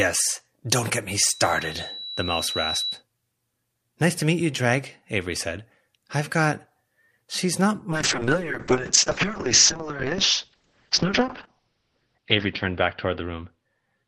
Yes, don't get me started, the mouse rasped. Nice to meet you, Dreg, Avery said. I've got. She's not my familiar, but it's apparently similar ish. Snowdrop? Avery turned back toward the room.